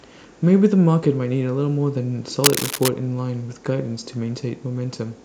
maybe the market might need A little more than A solid report in line with guidance to maintain momentum